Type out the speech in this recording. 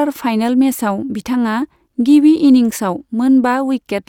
final मेचआव, बिथाङा गिबि इनिंसआव मोन बा उइकेट